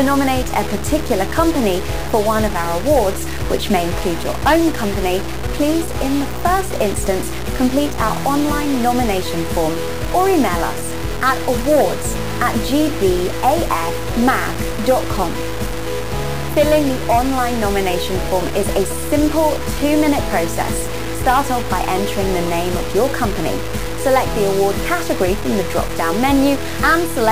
nominate a particular company for one of our awards, which may include your own company, please, in the first instance, complete our online nomination form or email us at awards at gbafmag.com. Filling the online nomination form is a simple two minute process. Start off by entering the name of your company. Select the award category from the drop down menu and select